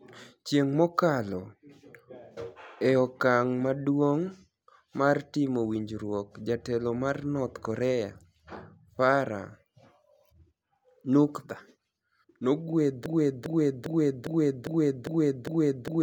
Chienig ' mokalo, e okanig ' maduonig ' mar timo winijruok, jatelo mar north Korea, Farah niukdha , nogwelo